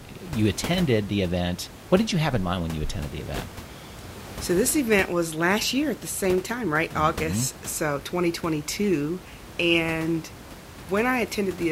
you attended the event. What did you have in mind when you attended the event? So this event was last year at the same time, right? Mm-hmm. August, so 2022. And when I attended the